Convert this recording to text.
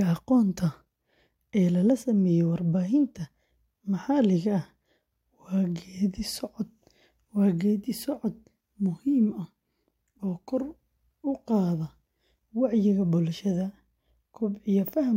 aqoonta ee lala sameeyo warbaahinta maxalliga ah waa geeddi-socod muhiim ah oo kor u qaada wacyiga bulshada, kobciya fahamka